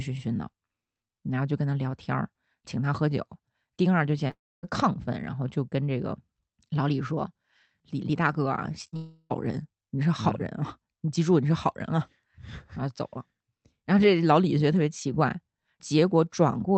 醺醺的，然后就跟他聊天儿，请他喝酒。丁二就显亢奋，然后就跟这个老李说：“李李大哥啊，你人，你是好人啊，你记住你是好人啊。”然后走了。然后这老李觉得特别奇怪。结果转过